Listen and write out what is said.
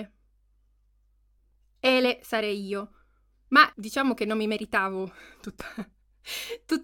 Ele sarei io, ma diciamo che non mi meritavo tutto